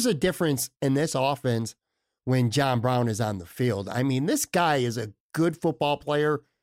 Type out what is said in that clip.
a difference in this offense when John Brown is on the field. I mean, this guy is a good football player.